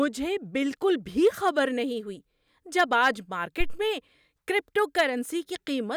مجھے بالکل بھی خبر نہیں ہوئی جب آج مارکیٹ میں کریپٹوکرنسی کی قیمت